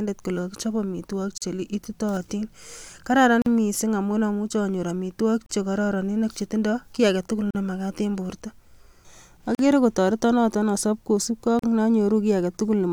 inendet kole kokichob amitwogiik cheititoon. Kararan missing amun amuche anyoor amitwogik chekororon chetindoi kiy agetugul nemakaat en bortoo. Agere kotoretoon noton asob kosiibge ak neonyooru kiy agetugul